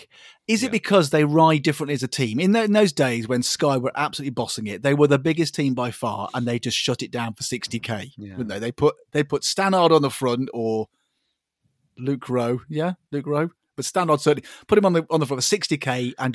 Is it because they ride differently as a team? In, in, those days when Sky were absolutely bossing it, they were the biggest team by far, and they just shut it down for 60k. Wouldn't they? They put they put Stannard on the front or Luke Rowe. Yeah, Luke Rowe. But Stannard certainly put him on the on the front for 60k and